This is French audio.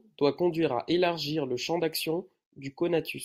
doit conduire à élargir le champ d'action du conatus.